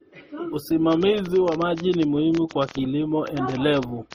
Usimamizi wa maji ni muhimu kwa kilimo endelevu.